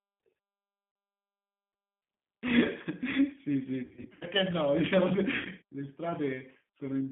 Sì, sì, sì, perché no? Diciamo, se- le strade sono